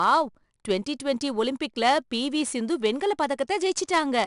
Wow! Twenty twenty ஒலிம்பிக்ல P V. Sindhu வெண்கல பதக்கத்த ஜெயிச்சிட்டாங்க.